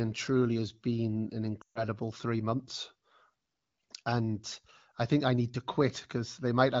and truly has been an incredible three months. And I think I need to quit because they might